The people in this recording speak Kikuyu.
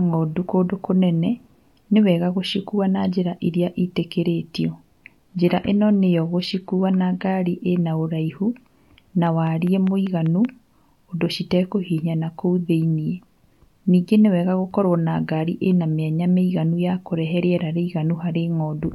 ng'ondu kũndũ kũnene, nĩwega gũcikuua na njĩra iria ciĩtĩkĩrĩtio, njĩra ĩno nĩyo gũcikuua na ngaari ĩna ũraihu na wariĩ mũiganu ũndũ citakũhinya nakũu thĩini, ningĩ nĩ wega gũkorwo na ngaari ĩna mĩanya mĩiganu ya kũrehe rĩera rĩiganu harĩ ng'ondu